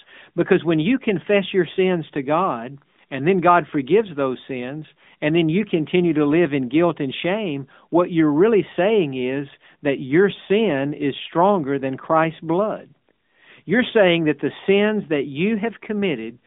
because when you confess your sins to god and then God forgives those sins, and then you continue to live in guilt and shame, what you're really saying is that your sin is stronger than Christ's blood. You're saying that the sins that you have committed